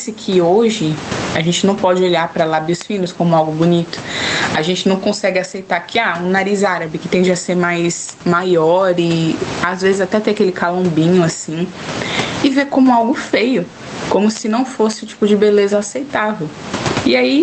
que hoje a gente não pode olhar para lábios finos como algo bonito. A gente não consegue aceitar que, ah, um nariz árabe que tende a ser mais maior e às vezes até ter aquele calombinho assim e vê como algo feio, como se não fosse o tipo de beleza aceitável. E aí,